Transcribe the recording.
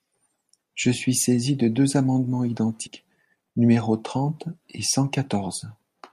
Je suis saisi de deux amendements identiques, numéros trente et cent quatorze.